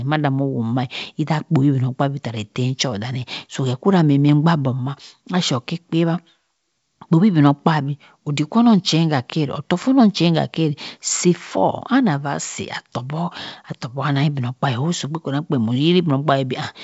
manda moh woh ma iddiah akpoyoh tarah etem cho dang so seh kwida mmi gba bong mah asho khe kpewa kpowi igbmogkpabi oddik so onong chein ha keri si foh hana vah si attoh fornong chein ha keri si foh hana vah si attoh obok, attoh obok ananhghi igbmogkpabi husi ogbe kpienangh kpien moh yeri igbmogkpabi